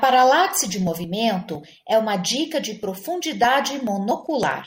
paralaxe de movimento é uma dica de profundidade monocular.